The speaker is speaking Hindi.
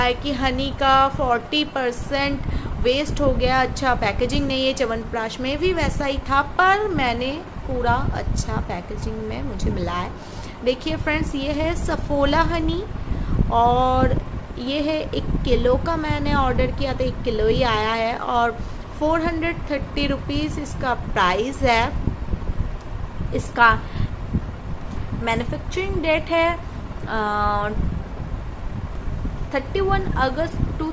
है कि हनी का 40 परसेंट वेस्ट हो गया अच्छा पैकेजिंग नहीं है च्यवनप्राश में भी वैसा ही था पर मैंने पूरा अच्छा पैकेजिंग में मुझे मिला है देखिए फ्रेंड्स ये है सफोला हनी और ये है एक किलो का मैंने ऑर्डर किया था एक किलो ही आया है और फोर हंड्रेड थर्टी रुपीज़ इसका प्राइस है इसका मैन्युफैक्चरिंग डेट है थर्टी वन अगस्त टू